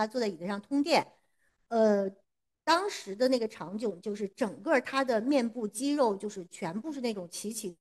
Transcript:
坐在椅子上通电，呃，当时的那个场景就是整个他的面部肌肉就是全部是那种起起